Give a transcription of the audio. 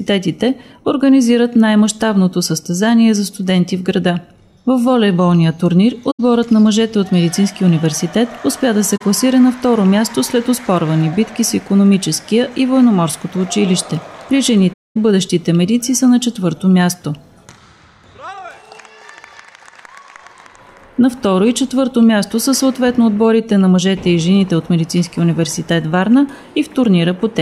университетите организират най-мащабното състезание за студенти в града – в волейболния турнир отборът на мъжете от Медицински университет успя да се класира на второ място след оспорвани битки с економическия и военноморското училище. При жените бъдещите медици са на четвърто място. На второ и четвърто място са съответно отборите на мъжете и жените от Медицински университет Варна и в турнира по